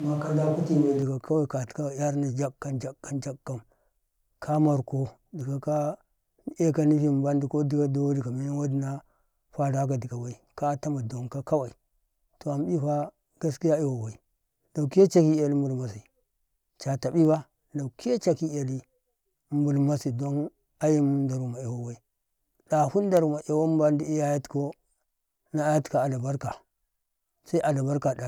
imma kada kutibai, dika kawai a yar nan jakau jakau, jakau ka amr dika kaye nufi mi mbendi da wadi kamem mandi na nafara kadika bai kata madanka kawai ambita gasakiya, yawabai cata ɓiba lauke caki yali buimusi don aye daru ma ya wabai, ɗahu darma yawau mendi iyeyeti kau na yatika albarka, sai albarka